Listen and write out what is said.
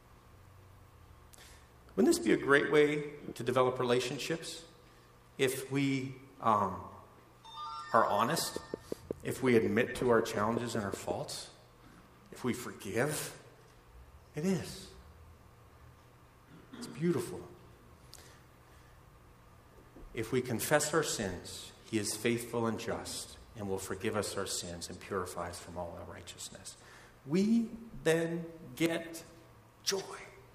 Wouldn't this be a great way to develop relationships if we um, are honest, if we admit to our challenges and our faults? If we forgive, it is. It's beautiful. If we confess our sins, He is faithful and just and will forgive us our sins and purify us from all unrighteousness. We then get joy.